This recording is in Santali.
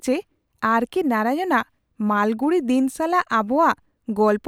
ᱡᱮ ᱟᱨ ᱠᱮ ᱱᱟᱨᱟᱭᱚᱱ ᱟᱜ ᱢᱟᱞᱜᱩᱲᱤ ᱫᱤᱱ ᱥᱟᱞᱟᱜ ᱟᱵᱚᱣᱟᱜ ᱜᱚᱞᱯᱚ